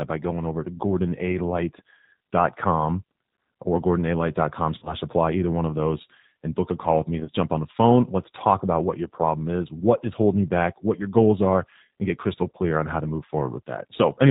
by going over to gordonalight.com or gordonalight.com slash apply, either one of those and book a call with me. Let's jump on the phone. Let's talk about what your problem is, what is holding you back, what your goals are, and get crystal clear on how to move forward with that. So,